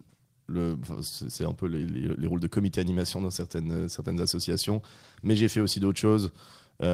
c'est un peu les, rôles de comité animation dans certaines, euh, certaines associations, mais j'ai fait aussi d'autres choses.